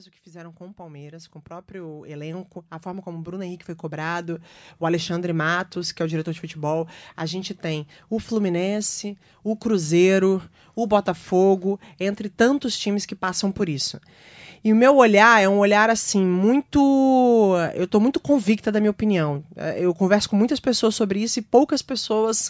o que fizeram com o Palmeiras, com o próprio elenco, a forma como o Bruno Henrique foi cobrado, o Alexandre Matos, que é o diretor de futebol. A gente tem o Fluminense, o Cruzeiro, o Botafogo, entre tantos times que passam por isso. E o meu olhar é um olhar assim, muito. Eu estou muito convicta da minha opinião. Eu converso com muitas pessoas sobre isso e poucas pessoas.